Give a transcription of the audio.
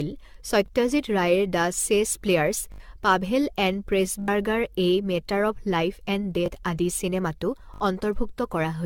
সত্যজিৎ ৰায়েৰ the chess players, Powell and Pressburger a matter of life and death আদি চিনেমাতো অন্তৰ্ভূক্ত কৰা